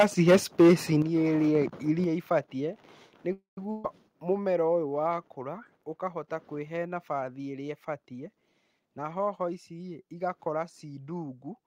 agacihe spacing ĩrĩa iria ibatiĩ nĩguo mũmera ũyũ wakũra ũkahota kũĩhe nabathi ĩrĩa ĩbatiĩ, na hoho ici igakora ci ndungu